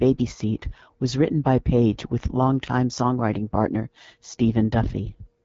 "Baby Seat", was written by Page with longtime songwriting partner, Stephen Duffy.